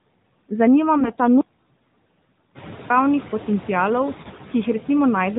Zanima me ta enakopravnih potencialov, ki jih recimo najdemo